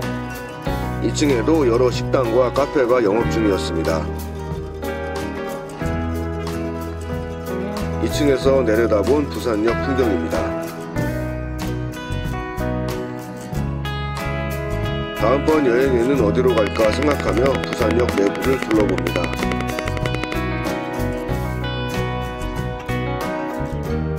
2층에도 여러 식당과 카페가 영업 중이었습니다. 2층에서 내려다본 부산역 풍경입니다. 다음번 여행에는 어디로 갈까 생각하며 부산역 내부를 둘러봅니다.